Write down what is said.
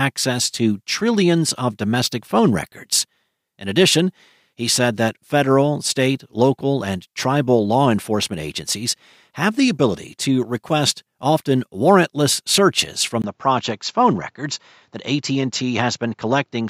access to trillions of domestic phone records. In addition, he said that federal, state, local, and tribal law enforcement agencies have the ability to request often warrantless searches from the project's phone records that AT&T has been collecting